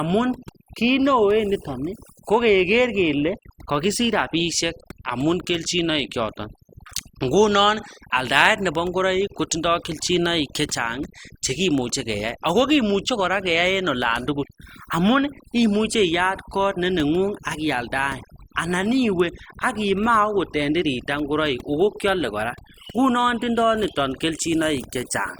amun kiit neo en inoniton ko keker kele kagisich rabishek amun kelchinoi choto, ngunon aldaet nebo ngoroik kotindo kelchinoik chechang chekimuche keyai, ago kimuche keyei kora en olon tugul amun imuche iyat kot ne neng'ung ak ialdaen. Anan iwe ak imaa agot en tirata ngoroik ago kyole kora. Ngunon tindo niton kelchin che chang